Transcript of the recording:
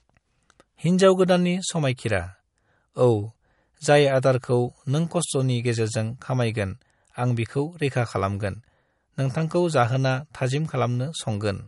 हिन्जाव गोदाननि समायखिरा: औ, जाय आदारखौ नों खस्टनि गेजेरजों खामायगोन, आं बिखौ रैखा खालामगोन, नोंथांखौ जाहोना थाजिम खालामनो संगोन।